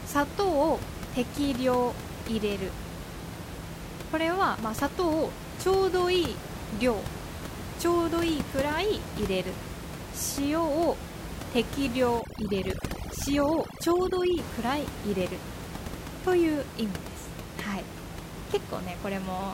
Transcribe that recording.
砂糖を適量入れる。これは、まあ、砂糖をちょうどいい量、ちょうどいいくらい入れる。塩を適量入れる。塩をちょうどいいくらい入れる。という意味です。はい。結構ね、これも